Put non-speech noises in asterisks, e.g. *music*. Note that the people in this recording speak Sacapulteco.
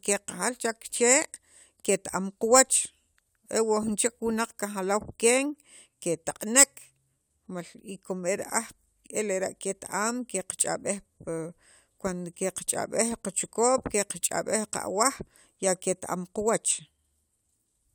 qeqajal che kichee' ket- am qawach e wo jun chek wunaq kajalaw keen ketaq'nek mal y como ra'aj e lera' ket- am qeqch'ab'ej pi cuando qeqch'ab'ej li qachukop qeqch'ab'ej qe awaj ya ket- am qawach. *noise*